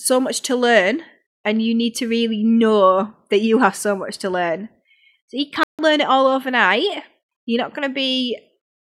so much to learn, and you need to really know that you have so much to learn. So, you can't learn it all overnight. You're not going to be,